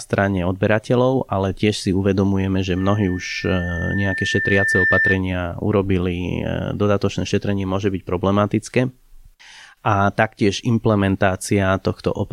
strane odberateľov, ale tiež si uvedomujeme, že mnohí už e, nejaké šetriace opatrenia urobili, e, dodatočné šetrenie môže byť problematické. A taktiež implementácia tohto